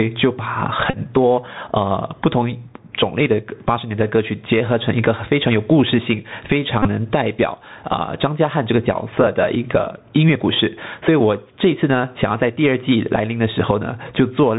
为就把很多呃不同种类的八十年代歌曲结合成一个非常有故事性、非常能代表啊张家汉这个角色的一个。音乐故事，所以我这一次呢，想要在第二季来临的时候呢，就做